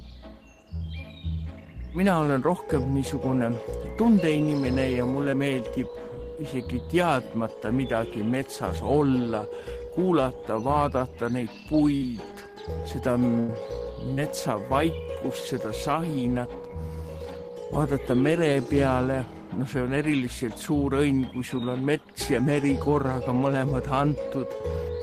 mina olen rohkem niisugune tundeinimene ja mulle meeldib isegi teadmata midagi metsas olla, kuulata, vaadata neid puid, seda metsa vaikust, seda sahinat, vaadata mere peale, noh, see on eriliselt suur õnn, kui sul on mets ja meri korraga mõlemad antud.